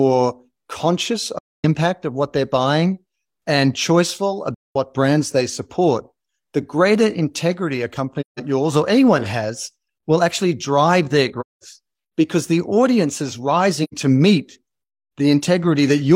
more conscious of impact of what they're buying and choiceful about what brands they support, the greater integrity a company like yours or anyone has will actually drive their growth because the audience is rising to meet the integrity that you're